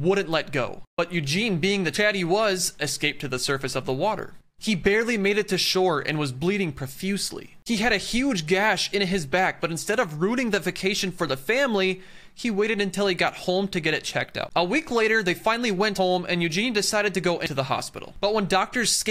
wouldn't let go. But Eugene, being the chat he was, escaped to the surface of the water. He barely made it to shore and was bleeding profusely. He had a huge gash in his back, but instead of ruining the vacation for the family, he waited until he got home to get it checked out. A week later, they finally went home and Eugene decided to go into the hospital. But when doctors